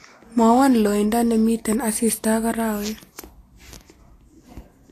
Mwowon loiindo nemiten asista ak arawet